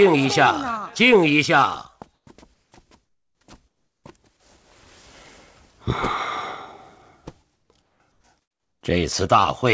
静一下，静一下。这次大会